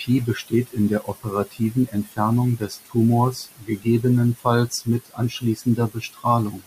besteht in der operativen Entfernung des Tumors, gegebenenfalls mit anschließender Bestrahlung.